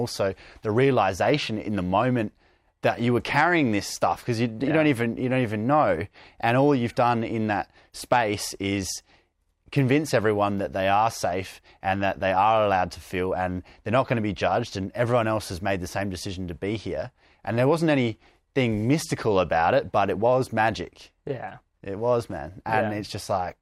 also the realization in the moment that you were carrying this stuff because you, you yeah. don't even you don't even know and all you've done in that space is convince everyone that they are safe and that they are allowed to feel and they're not going to be judged and everyone else has made the same decision to be here and there wasn't anything mystical about it but it was magic yeah it was man and yeah. it's just like